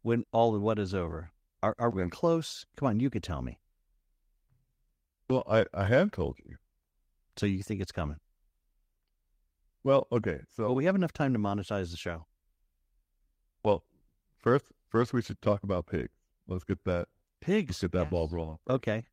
When all of what is over, are are when, we close? Come on, you could tell me. Well, I I have told you. So you think it's coming? Well, okay. So well, we have enough time to monetize the show. Well, first first we should talk about pigs. Let's get that Pigs get that yes. ball rolling. Okay.